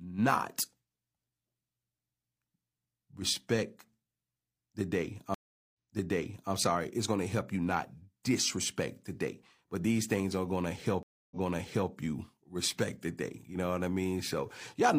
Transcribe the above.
not respect the day. I'm sorry, it's going to help you not disrespect the day. But these things are going to help you respect the day. You know what I mean? So y'all